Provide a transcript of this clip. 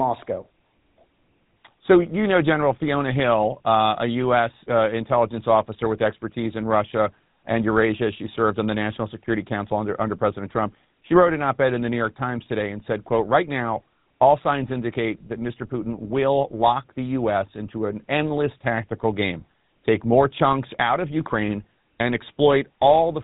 Moscow. So, you know General Fiona Hill, uh, a U.S. Uh, intelligence officer with expertise in Russia and Eurasia. She served on the National Security Council under, under President Trump. She wrote an op ed in the New York Times today and said, quote, right now, all signs indicate that Mr. Putin will lock the U.S. into an endless tactical game take more chunks out of Ukraine, and exploit all the